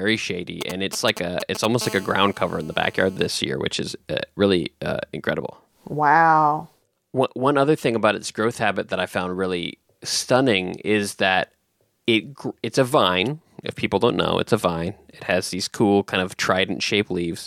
very shady and it's like a it's almost like a ground cover in the backyard this year, which is uh, really uh, incredible. Wow. One, one other thing about its growth habit that I found really stunning is that it it's a vine. If people don't know, it's a vine. It has these cool kind of trident shaped leaves,